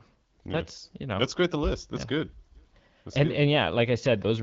yeah. that's you know that's great. The list that's yeah. good. That's and good. and yeah, like I said, those